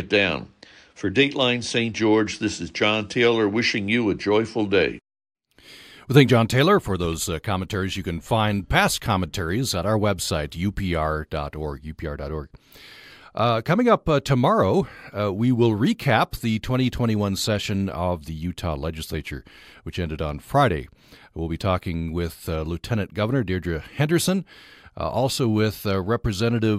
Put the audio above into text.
it down. For Dateline St. George, this is John Taylor wishing you a joyful day. We thank John Taylor for those uh, commentaries. You can find past commentaries at our website, upr.org, upr.org. Uh, coming up uh, tomorrow, uh, we will recap the 2021 session of the Utah legislature, which ended on Friday. We'll be talking with uh, Lieutenant Governor Deirdre Henderson uh, also with uh, Representative